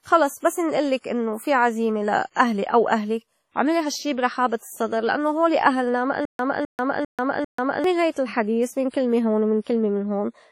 خلص بس نألّك إنّو في عزيمة لا أهلي أو أهلك عملي هالشّي بي رحابة الصّدر لأنّو هولي أهلنا ما إلنا نهاية الحديس من كلمة هون ومن كلمة من هون